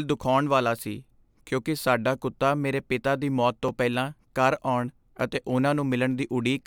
ਦੁਖਾਉਣ ਵਾਲਾ ਸੀ ਕਿਉਂਕਿ ਸਾਡਾ ਕੁੱਤਾ ਮੇਰੇ ਪਿਤਾ ਦੀ ਮੌਤ ਤੋਂ ਪਹਿਲਾਂ ਘਰ ਆਉਣ ਅਤੇ ਉਹਨਾਂ ਨੂੰ ਮਿਲਣ ਦੀ ਉਡੀਕ